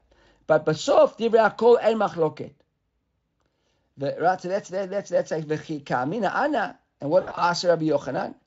but basof divrei akol el machloket. Right, so that's that, that's that's like v'chika mina ana. And what did Aser Rabbi Yochanan?